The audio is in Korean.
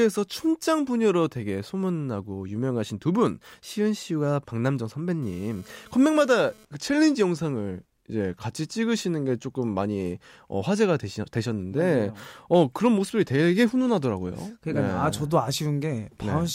춤장 분녀로 되게 소문나고 유명하신 두 분, 시은 씨와 박남정 선배님. 컴백마다 그 챌린지 영상을 이제 같이 찍으시는 게 조금 많이 어, 화제가 되시, 되셨는데 어 그런 모습이 되게 훈훈하더라고요. 그러니까 네. 아 저도 아쉬운 게 바운